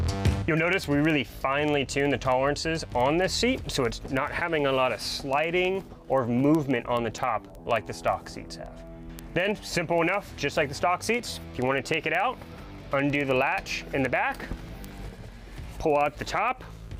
You'll notice we really finely tune the tolerances on this seat, so it's not having a lot of sliding or movement on the top like the stock seats have. Then, simple enough, just like the stock seats, if you wanna take it out, undo the latch in the back, pull out the top,